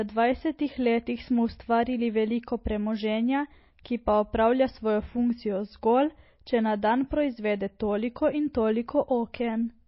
dvajsetih letih smo ustvarili veliko premoženja, ki pa opravlja svojo funkcijo zgolj, če na dan proizvede toliko in toliko oken.